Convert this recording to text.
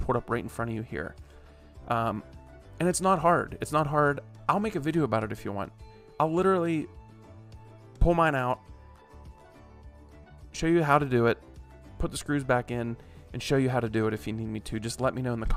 pulled up right in front of you here. Um, and it's not hard. It's not hard. I'll make a video about it if you want. I'll literally pull mine out, show you how to do it, put the screws back in, and show you how to do it if you need me to. Just let me know in the